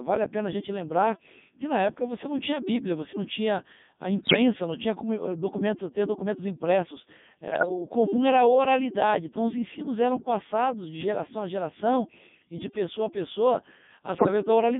vale a pena a gente lembrar que na época você não tinha Bíblia, você não tinha a imprensa, não tinha eh, documentos, ter documentos impressos. É, o comum era a oralidade. Então os ensinos eram passados de geração a geração e de pessoa a pessoa através da